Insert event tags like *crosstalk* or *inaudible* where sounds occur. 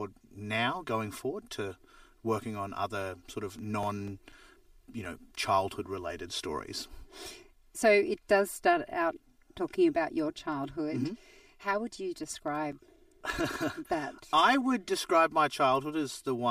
now going forward to working on other sort of non you know, childhood related stories. So it does start out talking about your childhood. Mm-hmm. How would you describe *laughs* that? I would describe my childhood as the